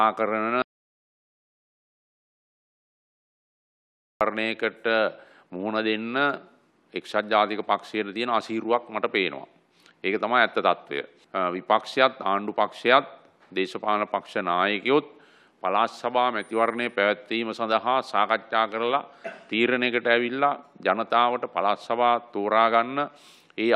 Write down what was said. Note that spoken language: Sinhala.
කරන මැතිවරණයකට මුහුණ දෙන්න එක්ෂත් ජාතික පක්ෂයට තියෙන අසීරුවක් මට පේනවා. ඒක තමයි ඇත්ත తত্ত্বය. විපක්ෂයත් ආණ්ඩු පක්ෂයත් දේශපාලන පක්ෂ නායකයොත් පළාත් සභා මැතිවරණය පැවැත්වීම සඳහා සාකච්ඡා කරලා තීරණයකට ඇවිල්ලා ජනතාවට පළාත් සභා තෝරා ගන්න ඒ